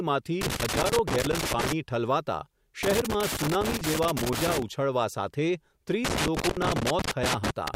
ખીણમાંથી, હજારો ગેલન પાણી ઠલવાતા, શહેરમાં સુનામી જેવા મોજાં ઉછળવા સાથે, ત્રીસ લોકોનાં મોત થયાં હતા,